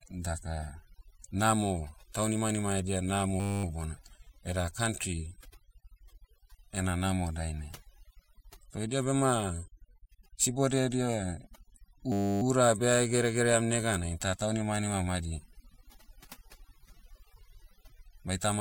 daka, namo- taunimanima edia namo bona, eda kantri, ena namo dainai. Toh idia bema, sibodia edia, ura bea hegeregeream neganai ta taunimanima madi, baita